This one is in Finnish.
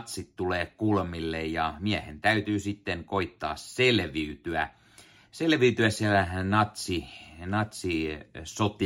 natsit tulee kulmille ja miehen täytyy sitten koittaa selviytyä. Selviytyä siellä natsi, natsisotilaiden